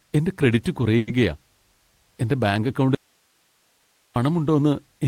എന്റെ ക്രെഡിറ്റ് കുറയുകയാ. എന്റെ ബാങ്ക് അക്കൗണ്ടിൽ പണമുണ്ടോന്ന്